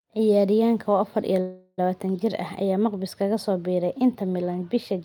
Ciyaaryahanka oo 24 jir ah, ayaa Magpies kaga soo biiray Inter Milan bishii